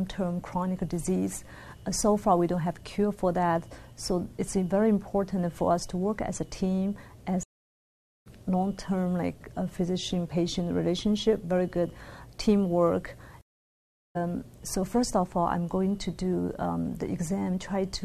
long-term chronic disease. Uh, so far, we don't have cure for that. So it's very important for us to work as a team, as long-term like physician-patient relationship. Very good teamwork. um, so first of all, I'm going to do um, the exam, try to